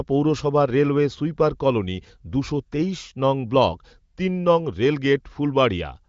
পৌরসভা railway sweeper colony দুশো তেইশ নং ব্লক, তিন নং রেলগেট ফুলবাড়িয়া